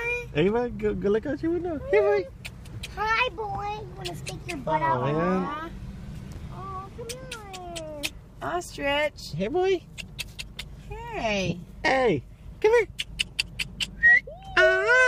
Ava, go, go look out your window. Hey, boy. Hi, boy. You want to stick your butt oh, out? Oh, come here. Ostrich. Hey, boy. Hey. Hey. Come here. ah,